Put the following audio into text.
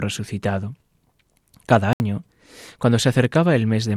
resucitado. Cada año, cuando se acercaba el mes de